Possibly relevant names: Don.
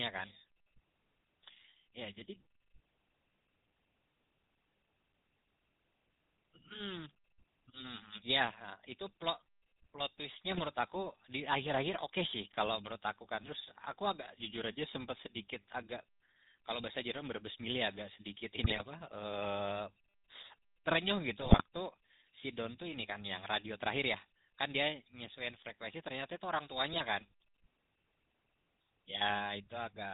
kan ya jadi Hmm, ya, itu plot plot twistnya menurut aku di akhir-akhir oke sih kalau menurut aku kan. Terus aku agak jujur aja sempat sedikit agak kalau bahasa Jerman berbesmili agak sedikit ini apa eh terenyuh gitu waktu si Don tuh ini kan yang radio terakhir ya. Kan dia nyesuaiin frekuensi ternyata itu orang tuanya kan. Ya, itu agak